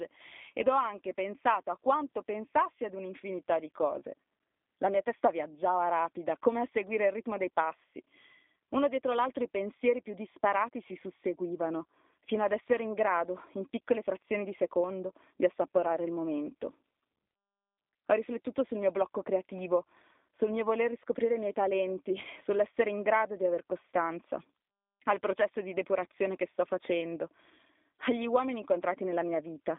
ed ho anche pensato a quanto pensassi ad un'infinità di cose. La mia testa viaggiava rapida, come a seguire il ritmo dei passi. Uno dietro l'altro i pensieri più disparati si susseguivano, fino ad essere in grado, in piccole frazioni di secondo, di assaporare il momento. Ho riflettuto sul mio blocco creativo, sul mio voler riscoprire i miei talenti, sull'essere in grado di aver costanza, al processo di depurazione che sto facendo, agli uomini incontrati nella mia vita.